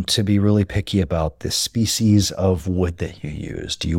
to be really picky about the species of wood that you use? Do you